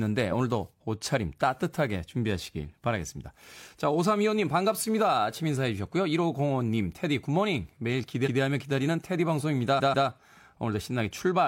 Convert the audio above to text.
있는데 오늘도 옷차림 따뜻하게 준비하시길 바라겠습니다. 자, 5325님 반갑습니다. 아침 인사해 주셨고요. 1505님 테디 굿모닝. 매일 기대하며 기다리는 테디 방송입니다. 오늘도 신나게 출발.